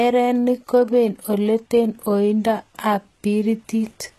merenik kobee oletee oindo ab biritit